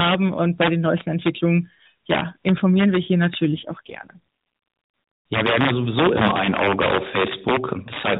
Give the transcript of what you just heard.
haben. Und bei den neuesten Entwicklungen, ja, informieren wir hier natürlich auch gerne. Ja, wir haben ja sowieso immer ein Auge auf Facebook. Deshalb